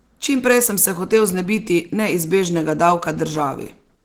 Čim prej sem se hotel znebiti neizbežnega davka državi.